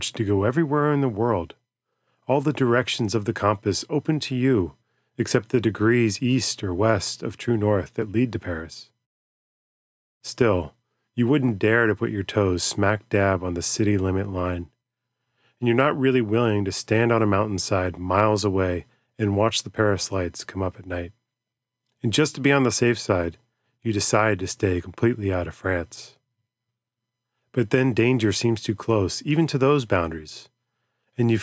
to go everywhere in the world all the directions of the compass open to you, except the degrees east or west of true north that lead to Paris. Still, you wouldn't dare to put your toes smack dab on the city limit line. And you're not really willing to stand on a mountainside miles away and watch the Paris lights come up at night. And just to be on the safe side, you decide to stay completely out of France. But then danger seems too close, even to those boundaries, and you